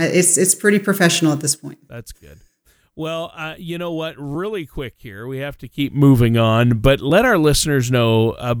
Uh, it's it's pretty professional at this point. That's good. Well, uh, you know what? Really quick here, we have to keep moving on, but let our listeners know about